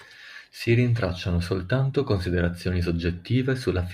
Si rintracciano soltanto considerazioni soggettive sulla